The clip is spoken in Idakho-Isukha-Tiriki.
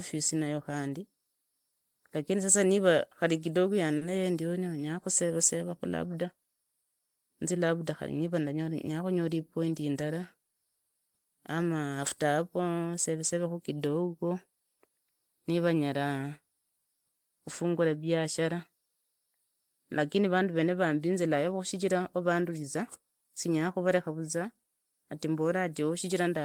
fees nayo khundi, lakini nira sasa khari kidogo yandayo ndiono ndinya nyala kuseva khu labda, inze labda yalakhunyola pointi indala, ama after hapo usevesere kidogo niva nyala khufungula viashara lakini vundu vone vaambinzila yavo shichira wavanduliza nyala khurarekha vuza, mbore shichira